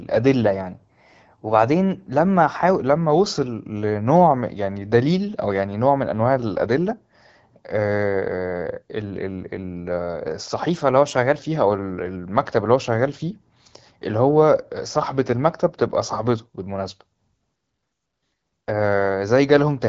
الأدلة يعني وبعدين لما حاول لما وصل لنوع م- يعني دليل او يعني نوع من انواع الأدلة آه، ال- ال- ال- آه، الصحيفة اللي هو شغال فيها او ال- المكتب اللي هو شغال فيه اللي هو صاحبة المكتب تبقى صاحبته بالمناسبة آه زي جالهم